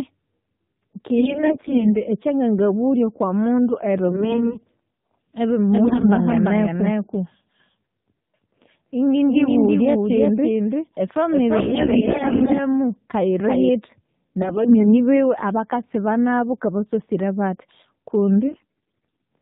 keghe nekyindi ekyangangabulya okwamundu eriminya ebimuhambangeneku, ingindibulya ekyindi, efamily eyalhwiremu ngayiriyithi nabanywani abakasibamu ngabasosire bathi kundi